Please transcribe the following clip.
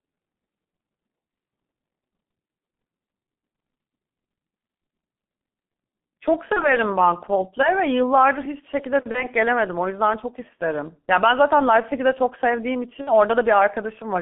Çok severim ben Coldplay ve yıllardır hiçbir şekilde gelemedim. O yüzden çok isterim. Ya ben zaten Leipzig'i de çok sevdiğim için orada da bir arkadaşım var.